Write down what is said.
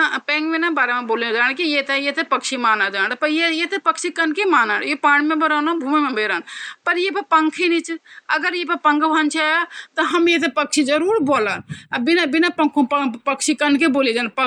नाश्ता छोड़णा चाहूंला। दिन में दोपहर का खाना खा ल्यूँ, रात का भी ठीक से खा ल्यूँ, किलकि रात का खाना छोड़ की शरीर मां कमजोरी ए सकदी त नाश्ता छोड़े जालु ठीक रहू ऐसी